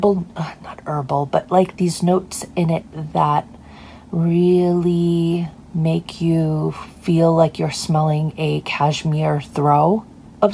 herbal, uh, not herbal, but like these notes in it that really make you feel like you're smelling a cashmere throw of